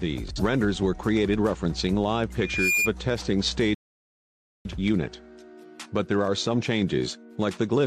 these renders were created referencing live pictures of a testing stage unit but there are some changes, like the glyph